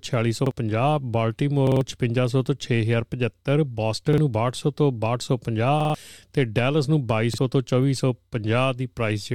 4650 Baltimore ਨੂੰ 5600 ਤੋਂ 6075 Boston ਨੂੰ 6200 ਤੋਂ 6250 ਤੇ ਡੈਲਸ ਨੂੰ 2200 ਤੋਂ 2450 ਦੀ ਪ੍ਰਾਈਸ